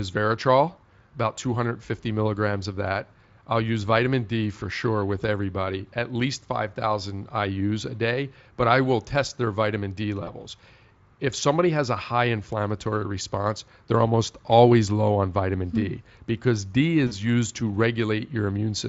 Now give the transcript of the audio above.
resveratrol, about 250 milligrams of that. I'll use vitamin D for sure with everybody, at least 5,000 IUs a day, but I will test their vitamin D levels. If somebody has a high inflammatory response, they're almost always low on vitamin D mm-hmm. because D is used to regulate your immune